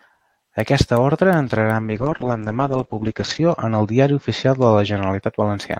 Aquesta orde entrara en vigor l'endemà de la publicació en el Diari Oficial de la Generalitat Valenciana.